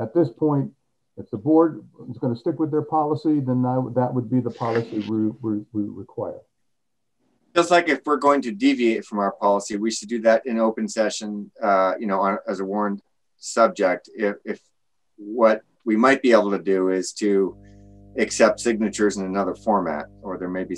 at this point, if the board is going to stick with their policy, then I, that would be the policy we, we, we require. Just like if we're going to deviate from our policy, we should do that in open session, uh, you know, on, as a warned subject. If, if what we might be able to do is to accept signatures in another format, or there may be